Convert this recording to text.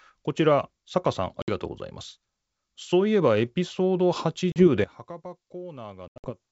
こちら、坂さん、あがとうございます。そういえばエピソード80で墓場コーナーがなかっ